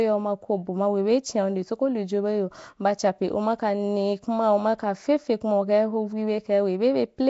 iyo uma ko bo ma webe ichin’a uri nde chokoli dwo be iyo ba chape, uma ka ne kuma umaka fefe kuma ukai howi be kai we bei ibe palte,